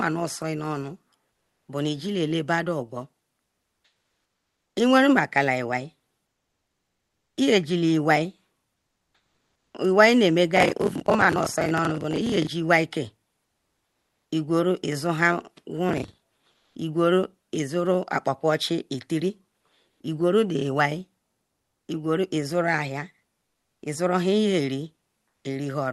nu ijila nde badun oquar iwenuran iwai iyajile iwai yesinamel ovol nosonunu iguru zurun nhan guru iguru the iwai izura akbako chi iguru zuru nhan jinu r rumuyin yeri oha